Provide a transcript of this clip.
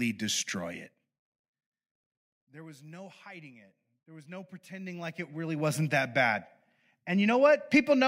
destroy it. There was no hiding it, there was no pretending like it really wasn't that bad. And you know what? People